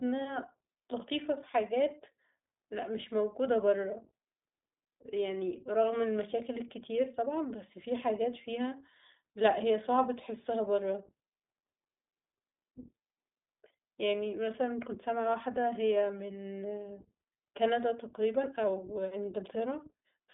بلدنا لطيفة في حاجات لا مش موجودة برا يعني رغم المشاكل الكتير طبعا بس في حاجات فيها لا هي صعب تحسها برا يعني مثلا كنت سامعة واحدة هي من آه، كندا تقريبا أو إنجلترا